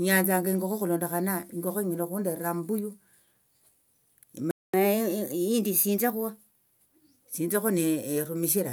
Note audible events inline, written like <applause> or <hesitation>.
nyanthanga ingokho khulondokhana ingokho inyala khundera ammbuyu ma <hesitation> eyindi esinzekho sinzekho <hesitation> nerumishira